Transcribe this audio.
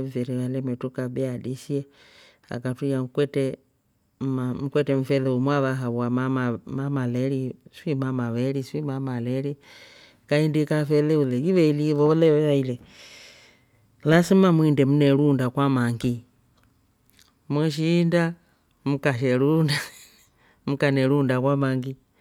mfiri alemetrukabie hadisi akatruiya kwetre mma- mfele umu avaahawa ma- ma- mama leri sijui mama veri- sijui mama leri. kaindika fe leule iveeli ivoleo haile lasma muinde mneruunda kwa mangi, mweshiinda mkasheruunda mkaneruunda kwa mangi